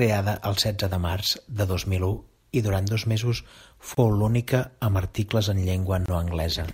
creada el setze de març de dos mil u i, durant dos mesos, fou l'única amb articles en llengua no anglesa.